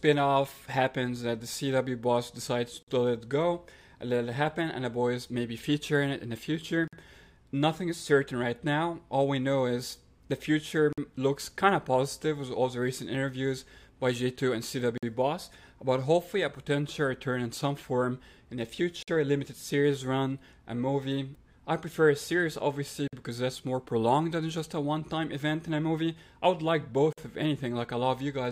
spin-off happens that the CW boss decides to let it go, let it happen, and the boys maybe feature in it in the future. Nothing is certain right now. All we know is the future looks kind of positive with all the recent interviews by J2 and CW Boss about hopefully a potential return in some form in the future, a limited series run, a movie. I prefer a series obviously because that's more prolonged than just a one-time event in a movie. I would like both if anything like a lot of you guys